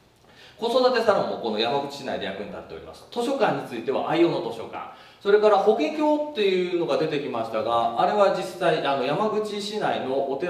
子育てサロンもこの山口市内で役に立っております図書館については愛用の図書館それから法華経っていうのが出てきましたがあれは実際あの山口市内のお寺